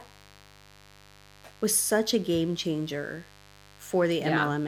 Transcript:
was such a game changer for the MLM yeah.